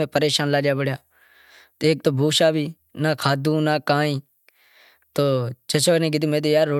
پریشان تھئے گیا ایک تو بھوش ناں کھادہو ناں کائیں، تاں وڑے امیں